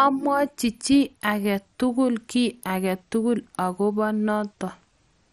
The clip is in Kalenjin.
mamwochi chii age tugul ky age tugul akobo noto